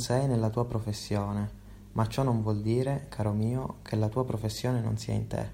sei nella tua professione, ma ciò non vuol dire, caro mio, che la tua professione non sia in te!